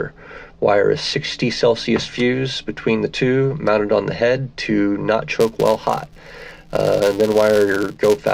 Wire a 60 Celsius fuse between the two, mounted on the head to not choke while hot. Uh, and then wire your go fast